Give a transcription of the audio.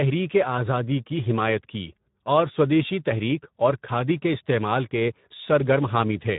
تحریک آزادی کی حمایت کی اور سودیشی تحریک اور کھادی کے استعمال کے سرگرم حامی تھے۔